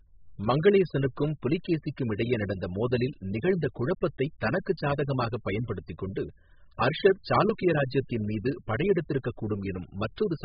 மங்களேசனுக்கும் புலிகேசிக்கும் இடையே நடந்த மோதலில் நிகழ்ந்த குழப்பத்தைத் தனக்குச் சாதகமாகப் பயன்படுத்திக்கொண்டு ஹர்ஷர் சாளுக்கிய இராஜ்ஜியத்தின் மீது படையெடுத்திருக்கக்கூடும் எனும் மற்றொரு